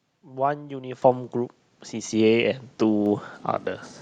one uniform group c_c_a and two others